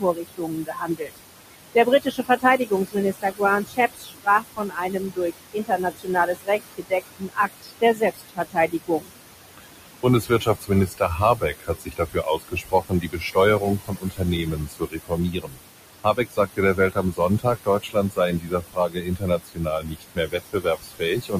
Abschussvorrichtungen gehandelt. Der britische Verteidigungsminister Grant Shapps sprach von einem durch internationales Recht gedeckten Akt der Selbstverteidigung. Bundeswirtschaftsminister Habeck hat sich dafür ausgesprochen, die Besteuerung von Unternehmen zu reformieren. Habeck sagte der Welt am Sonntag, Deutschland sei in dieser Frage international nicht mehr wettbewerbsfähig und